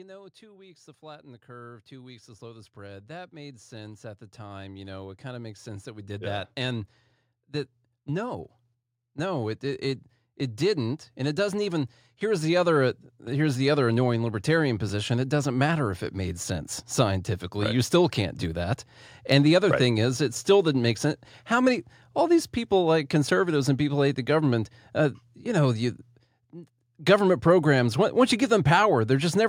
know, two weeks to flatten the curve, two weeks to slow the spread. That made sense at the time. You know, it kind of makes sense that we did yeah. that. And that, no, no, it, it, it, it didn't. And it doesn't even, here's the other, here's the other annoying libertarian position. It doesn't matter if it made sense scientifically. Right. You still can't do that. And the other right. thing is, it still didn't make sense. How many, all these people like conservatives and people hate the government, uh, you know, you, government programs once you give them power they're just never